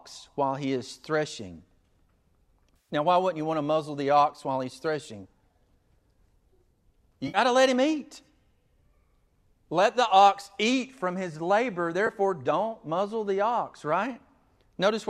while he is threshing. Now, why wouldn't you want to muzzle the ox while he's threshing? You got to let him eat. Let the ox eat from his labor, therefore don't muzzle the ox, right? Notice